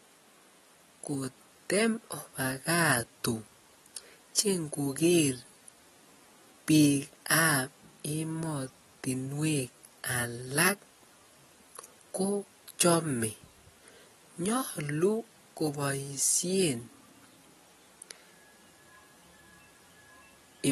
kotem avocado chengoger bik ab ematunwek alak kochame nyalu kobaishen